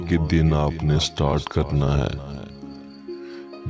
کے دن آپ نے سٹارٹ کرنا ہے